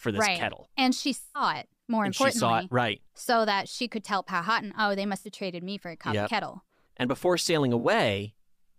for this right. kettle. And she saw it, more and importantly. She saw it, right. So that she could tell Powhatan, oh, they must have traded me for a copper yep. kettle. And before sailing away,